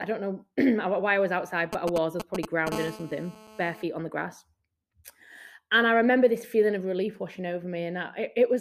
I don't know why I was outside, but I was. I was probably grounding or something, bare feet on the grass. And I remember this feeling of relief washing over me. And I, it, it was